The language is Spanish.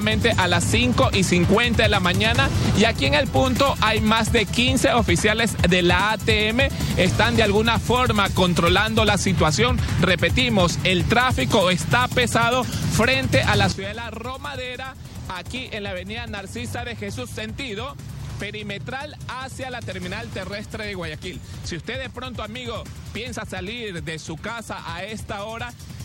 a las 5 y 50 de la mañana y aquí en el punto hay más de 15 oficiales de la ATM. Están de alguna forma controlando la situación. Repetimos, el tráfico está pesado frente a la ciudad de la Romadera aquí en la avenida Narcisa de Jesús Sentido, perimetral hacia la terminal terrestre de Guayaquil. Si usted de pronto, amigo, piensa salir de su casa a esta hora